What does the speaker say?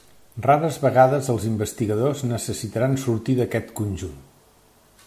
Rares vegades els investigadors necessitaran sortir d'aquest conjunt.